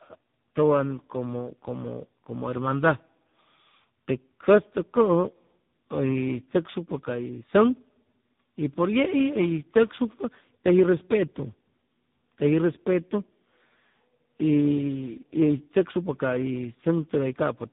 tʉwan tʉwan como como hermandad te jʉstʉcʉjʉ hʉy tzʉcsucpa hʉy sʉŋ y por yei hʉyt tzʉcsucpa teji hʉy respetu tey respetu y y hʉy tzʉcsucpa cay sʉŋ tʉgay capʉ